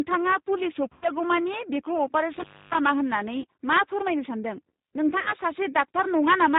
नोंथाङा पुलिस सौफैयागौमानि बिखौ अपारेसन खालामा होननानै मा फोरमायनो सान्दों? नोंथाङा सासे डाक्टार नङा नामा?